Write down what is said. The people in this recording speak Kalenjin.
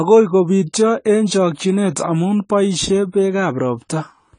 Agoi kobityo eng chokchinet amu boisie bekab robta